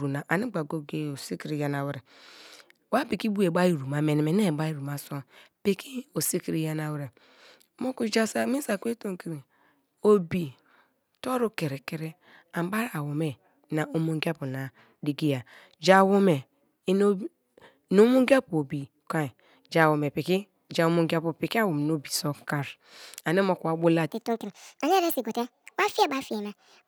na ani go-go-e osikri nyana wer wa piki bue ba iru ma meni me ni ba iru ma so piki osi kri nyana wer moku ja saki me saki be tomkri obi toru kiri kiri an ma awome ina obi ini omogi apu obi kon, ja awome piki, ja omogi apu piki awome na obi so kon ani mokie wa bola te tomkri ani eresi gote wa fiai ba fiai ma,